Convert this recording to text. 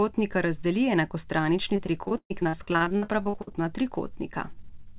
trikotnika razdeli enakostranični trikotnik na skladna pravokotna trikotnika.